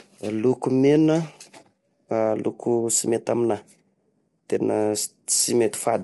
Ny loko megna, loko sy mety amignà, tena sy mety fady